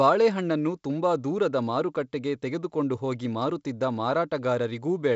ಬಾಳೆಹಣ್ಣನ್ನು ತುಂಬಾ ದೂರದ ಮಾರುಕಟ್ಟೆಗೆ ತೆಗೆದುಕೊಂಡು ಹೋಗಿ ಮಾರುತ್ತಿದ್ದ ಮಾರಾಟಗಾರರಿಗೂ ಬೇಡ.